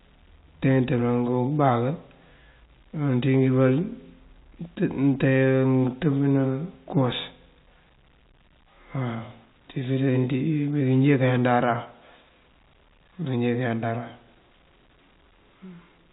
ngёntaanjá ngёtёb ná ngëbáakër, nëloŋ aţíj ngёyipal ngёntaanjá ngёtёb ná këwas waw. ţí ifeţar yaŋ injee kayandaran, ngul ngí jee kayandaran.